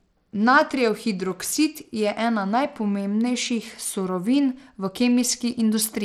Natrijev hidroksid je ena najpomembnejših surovin v kemijski industriji.